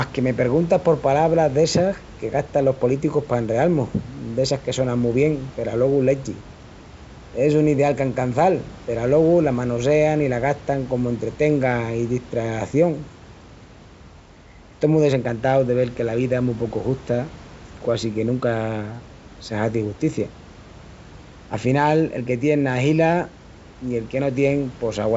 que me perguntas por palabras d'essas que gastan los políticus pa enreal-mus, d'essas que sonan mu bien peru alogu lechi. Es un ideal que ancançal peru alogu la manosean i la gastan comu entretenga i distración. Estó mu desencantau de vel que la vida es mu pocu justa i quasi que nunca se hazi justicia. Afinal, el que tien ahila i el que no tien pos